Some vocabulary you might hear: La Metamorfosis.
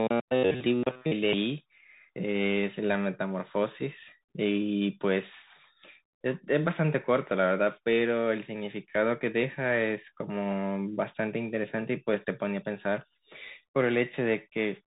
de los libros que leí eh, es La Metamorfosis y pues es, es bastante corto, la verdad, pero el significado que deja es como bastante interesante y pues te pone a pensar por el hecho de que